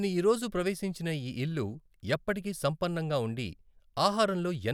ఈ రోజు ప్రవేశించిన ఈ ఇల్లు ఎప్పటికీ సంపన్నంగా ఉండి, ఆహారంలో